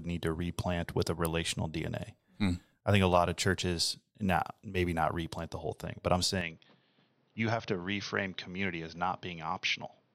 need to replant with a relational DNA. Hmm. I think a lot of churches, not maybe not replant the whole thing, but I'm saying you have to reframe community as not being optional.